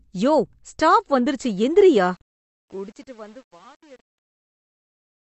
யோவ், stop வந்துருச்சு எந்திரிய்யா.... குடிச்சுட்டு வந்து வாந்தி எடுத்துட்டு மயங்கிகெடக்கான் பாரு...